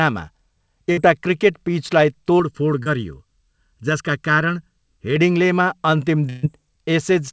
एउटा क्रिकेट पिचलाई तोडफोड गरियो, जसका कारण हेडिङ्लेमा अन्तिम दिन एसेज